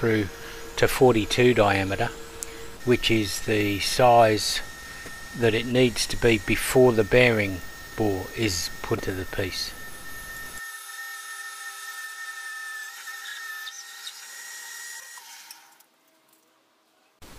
through to 42 diameter which is the size that it needs to be before the bearing bore is put into the piece.